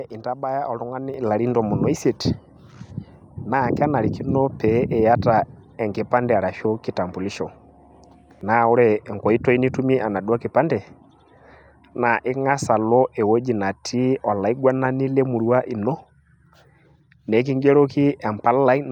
intabaya oltungani ilarin tiktam oisiet, naa kenarikino niata enkipande ashu kitambulisho, naa ore enkoitoi nitumie enaduoo kipande naa ing'as alo enetii olaiguanani lemurua ino mikigeroki empalai